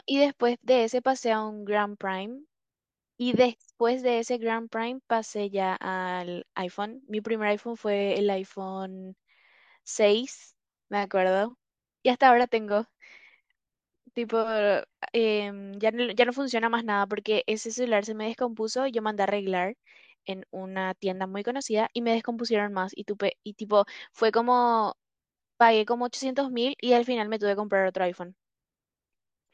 y después de ese pasé a un Grand Prime y después de ese Grand Prime pasé ya al iPhone. Mi primer iPhone fue el iPhone 6, me acuerdo. Y hasta ahora tengo, tipo, em, ya no, ya no funciona más nada porque ese celular se me descompuso y yo mandé a arreglar en una tienda muy conocida y me descompusieron más y, tupe, y tipo, fue como, pagué como ochocientos mil y al final me tuve que comprar otro iPhone.